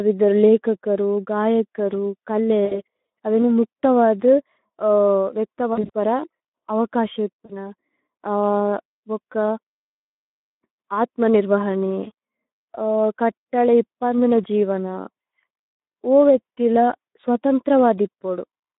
വിദര് ലേകകരു, ഗയ കരു, കല്ലേ। അവേനു മുത്തവദു വേക്തവല്പര അവകശേപന। ഭുഖ അത്മ നിര്വഹനേ, കത്തലേ ഇപ്പന്ദന ജിവന। ഓവേക്തി ല ശതന്ത്ര വദിപോദു।